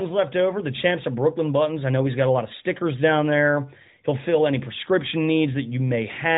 left over, the Champs of Brooklyn buttons. I know he's got a lot of stickers down there. He'll fill any prescription needs that you may